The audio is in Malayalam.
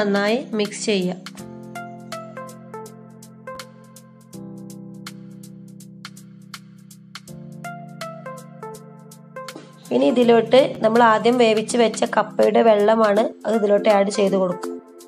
നന്നായി മിക്സ് ചെയ്യാം ഇനി ഇതിലോട്ട് നമ്മൾ ആദ്യം വേവിച്ച് വെച്ച കപ്പയുടെ വെള്ളമാണ് അത് ഇതിലോട്ട് ആഡ് ചെയ്ത് കൊടുക്കുക